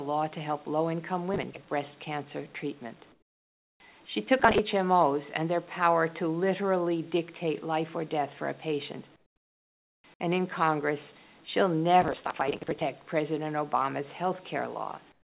law to help low income women get breast cancer treatment. She took on HMOs and their power to literally dictate life or death for a patient. And in Congress, she'll never stop fighting to protect President Obama's health care law,